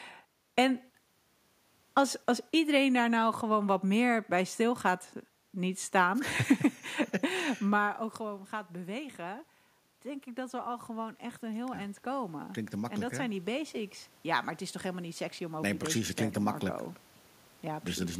En als, als iedereen daar nou gewoon wat meer bij stil gaat niet staan, maar ook gewoon gaat bewegen, denk ik dat we al gewoon echt een heel eind komen. Klinkt te makkelijk. En dat zijn die basics. Ja, maar het is toch helemaal niet sexy om over Nee, precies. Het klinkt te makkelijk. Ja, Dus dat is